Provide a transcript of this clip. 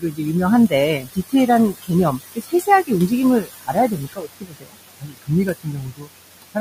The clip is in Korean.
이제 유명한데 디테일한 개념, 세세하게 움직임을 알아야 됩니까? 어떻게 보세요? 사실 금리 같은 경우도